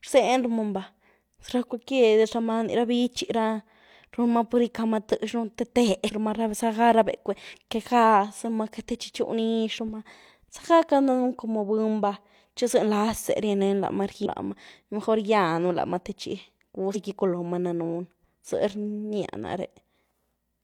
rzenyrumaann- ba. Ra cualquier diz ra manyní, ra bích'i ra, runmaa por icamaa t'iexën te tezrumaa zaga ra becw'e que gazramaa techi yunizhramaa zac' gaca danën como buny ba chi zie nlazé rnyienen lamaa rgyiénynu lamaa mejor gyiíanu lamaa techi guzt'pa iculoòmaa danën, zíe rníe naré.